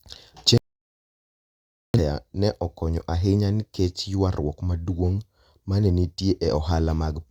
Chenro ritaya ne okonyo ahinya nikech ywaruok maduong' ma ne nitie e ohala mag